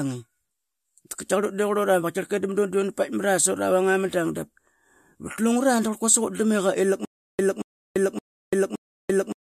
langi daqatkiaqar ott. De qrlora unapaitka mat sonavang ama dang pat lungara de quasik urdrlam i lakmaga